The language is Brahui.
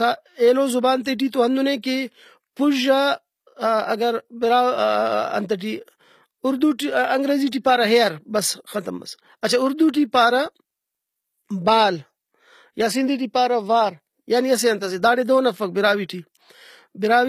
ایلو زبان تے ٹی تو ہندنے کہ پُژہ اگر براہو انت ٹی اردو ٹی انگریزی ٹی پارہ Hair بس ختم مس اچھا اُردو ٹی پارہ بال یا سندھی ٹی پارہ وار یعنی اسہ انت سے داڑے دہن افک براہوئی ٹی براہوئی